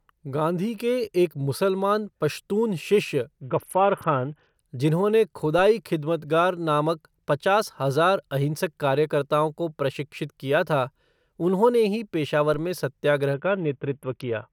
गांधी के एक मुसलमान पश्तून शिष्य गफ़्फ़ार ख़ान, जिन्होंने खुदाई खिदमतगर नामक पचास हजार अहिंसक कार्यकर्ताओं को प्रशिक्षित किया था, उन्होंने ही पेशावर में सत्याग्रह का नेतृत्व किया।